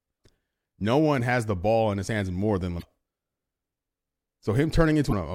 no one has the ball in his hands more than So him turning into a, a